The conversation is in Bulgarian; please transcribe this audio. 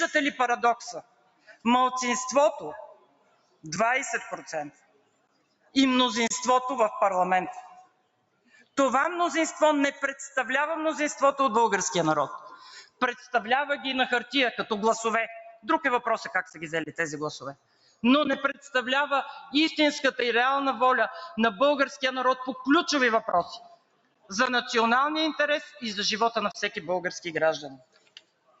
ли парадокса? Малцинството – 20%, и мнозинството в парламента. Това мнозинство не представлява мнозинството от българския народ. Представлява ги на хартия като гласове. Друг е въпросът как са ги взели тези гласове но не представлява истинската и реална воля на българския народ по ключови въпроси за националния интерес и за живота на всеки български гражданин.